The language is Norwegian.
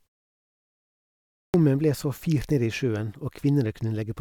Kummen ble så firt ned i sjøen, og kvinnene kunne legge